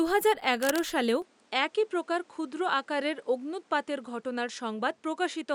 দুহাজার এগারো সালেও একই প্রকার ক্ষুদ্র আকারের অগ্ন্যুৎপাতের ঘটনার সংবাদ প্রকাশিত